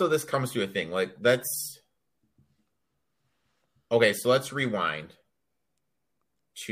this comes to a thing like that's okay. So let's rewind